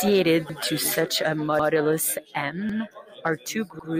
Associated to such a modulus "m" are two groups